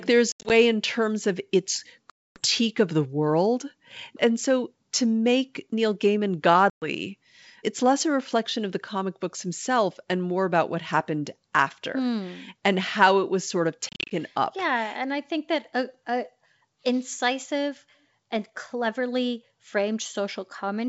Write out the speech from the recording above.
there's a way in terms of its critique of the world. And so to make Neil Gaiman godly, it's less a reflection of the comic books himself and more about what happened after mm. and how it was sort of taken up. Yeah. And I think that a, a incisive, and cleverly framed social